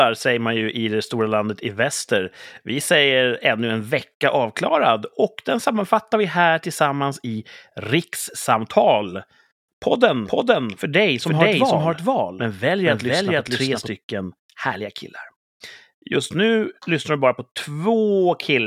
säger man ju i det stora landet i väster. Vi säger ännu en vecka avklarad och den sammanfattar vi här tillsammans i Rikssamtal. Podden för dig som har ett val, men väljer att lyssna på tre stycken härliga killar. Just nu lyssnar du bara på två